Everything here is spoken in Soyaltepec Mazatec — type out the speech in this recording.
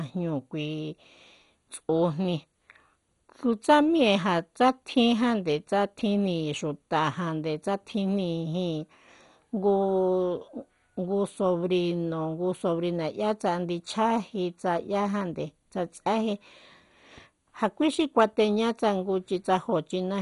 najñúu kui tsújni kutsamíi ja tsa tjin jande tsa tjini xutajande tsa tjinjnijíi ngu- ngu sobrino ngu sobrina 'ya tsa ndichji tsa 'yájande tsa tséji ja kuí xi kuateñá tsa ngúchi tsa jóchi